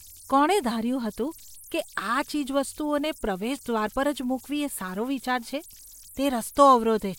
કોણે ધાર્યું હતું કે આ ચીજવસ્તુઓને પ્રવેશદ્વાર પર જ મૂકવી એ સારો વિચાર છે? તે રસ્તો અવરોધે